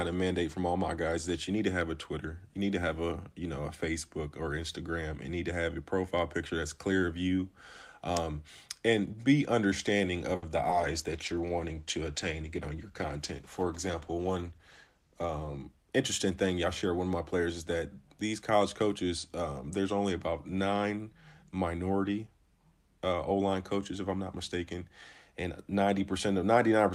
of mandate from all my guys that you need to have a Twitter, you need to have a you know a Facebook or Instagram, and need to have your profile picture that's clear of you, um, and be understanding of the eyes that you're wanting to attain to get on your content. For example, one um interesting thing y'all share one of my players is that these college coaches, um, there's only about nine minority uh, O line coaches, if I'm not mistaken, and 90% of 99% of